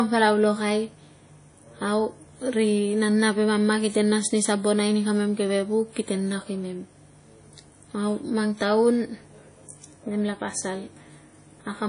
palau lokai. Au ri nana ve mama kite nas ni sabonai ni kamem keve vuk kite nak imem, au mang taun nemla pasal,